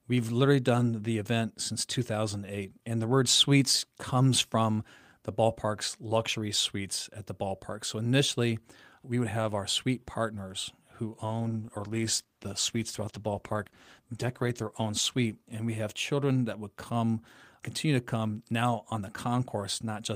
we've literally done the event since 2008. And the word sweets comes from the ballpark's luxury suites at the ballpark. So initially, we would have our suite partners who own or lease the suites throughout the ballpark decorate their own suite, and we have children that would come, continue to come now on the concourse, not